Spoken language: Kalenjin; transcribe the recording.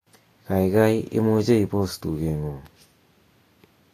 gaigai imuche ipos tugeng'ung